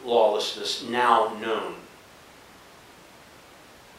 lawlessness now known.